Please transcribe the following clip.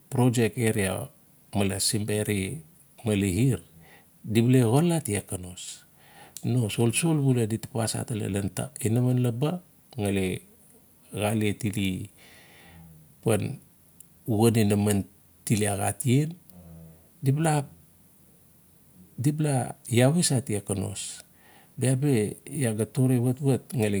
project area male simberi ma lihir, di ba le xol atia konos. No solsol bula di tapas atala ian inaman laba ngali xale tile pan wan ti lia xatien di bala-di bala lawis atia konos. Bia bi iaa ga tore watwat ngali